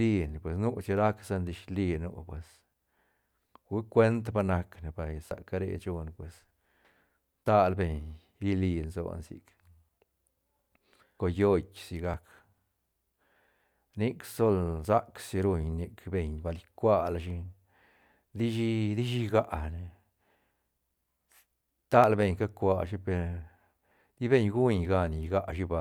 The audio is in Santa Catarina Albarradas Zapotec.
dishline pues nu chin rac sane dishli nu pues hu cuent va nac ne vay saca re shune pues tal beñ rili lsone sic coyoit sigac nic sol nsac si ruñ nic beñ bal icua rashi dishi- dishi iga ne tal beñ ca cacua shi per ti beñ guñ gan igashi